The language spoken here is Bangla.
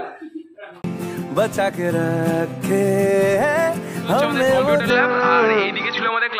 বাঁচা কে রাখে